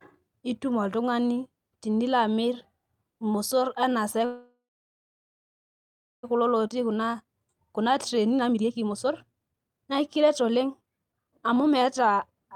itum oltungani tinilaamir irmosor anaa sai kuna natii kuna , kuna kuna trani namirieki irmosor naa ikiret oleng amu meeta